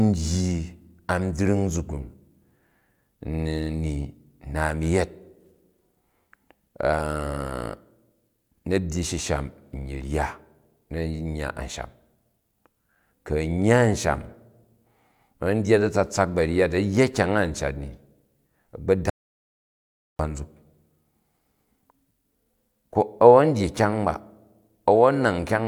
n dyi a byring nzuk u ni nna a̱mi yet na byyi shisham nyyi rya na̱ n yya ansham, ku a̱n yya ansham a̱n dyat a̱tsatsak ba̱ryat, a̱ yya kyang a u cat ni, a̱gbodang kabvwan nzik. An a̱n dyi vnjang ba, a̱n a̱n nang kyang